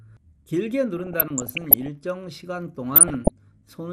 길게 누른다는 것은 일정 시간 동안 손을